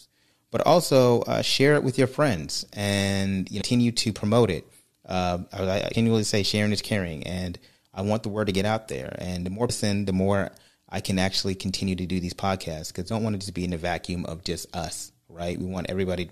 But also uh, share it with your friends, and you continue to promote it. Uh, I, I, continually say sharing is caring, and I want the word to get out there. And the more listen, the more I can actually continue to do these podcasts because don't want it to be in a vacuum of just us, right? We want everybody to